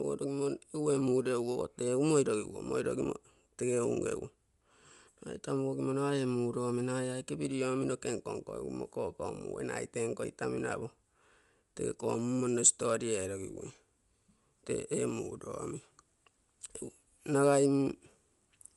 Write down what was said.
Temulotong'weni ingweni mudogo, deumwadaigwa modagimo. kea ongele, taimuginae muro minae yakibidi aminaeke nkonko emkokwamu, weneaike ingoitamu nyaru, toikwammu nestoaliela khiguu. twe eimoduami, niwaimu,